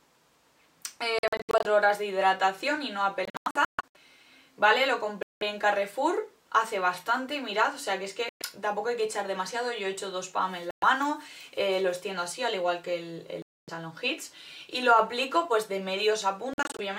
24 eh, horas de hidratación y no apelmaza. ¿Vale? Lo compré en Carrefour hace bastante, mirad, o sea que es que tampoco hay que echar demasiado, yo he hecho dos PAM en la mano, eh, lo extiendo así al igual que el, el, Salon Hits y lo aplico pues de medios a puntas, obviamente